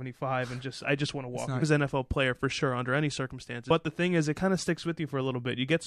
75 and just I just want to walk as NFL player for sure under any circumstances. But the thing is, it kind of sticks with you for a little bit. You get